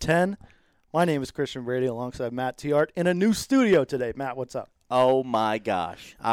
10. My name is Christian Brady alongside Matt Tiart in a new studio today. Matt, what's up? Oh my gosh.